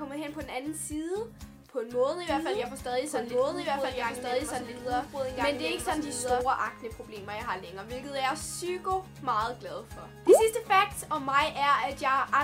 kommet hen på den anden side på en måde i hvert fald. Jeg får stadig sådan lidt udbrud en gang imellem og så videre. Men det er ikke sådan de store akne problemer, jeg har længere, hvilket jeg er psyko meget glad for. Det sidste fact om mig er, at jeg